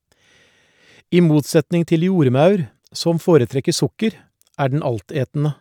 I motsetning til jordmaur, som foretrekker sukker, er den altetende.